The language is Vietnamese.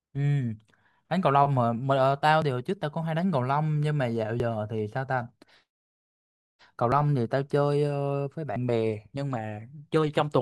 Ừ, đánh cầu lông mà, mà ờ, tao thì hồi trước tao cũng hay đánh cầu lông nhưng mà dạo giờ thì sao ta Cầu lông thì tao chơi ờ, với bạn bè nhưng mà chơi trong tuần